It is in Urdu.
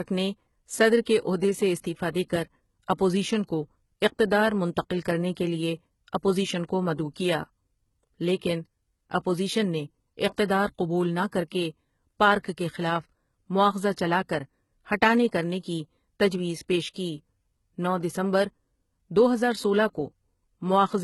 نے صدر کے عہدے سے استعفا دے کر اپوزیشن کو اقتدار منتقل کرنے کے لیے اپوزیشن کو مدعو کیا لیکن اپوزیشن نے اقتدار قبول نہ کرکے پارک کے خلاف مواخذہ چلا کر ہٹانے کرنے کی تجویز پیش کی نو دسمبر دو ہزار سولہ کومواخذے